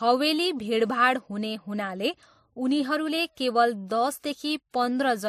हवेली भिडभाड हुने हुनाले उनीहरूले केवल दसदेखि पन्ध्रजना